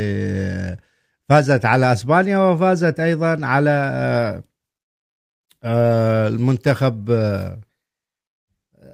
فازت على أسبانيا وفازت أيضا على المنتخب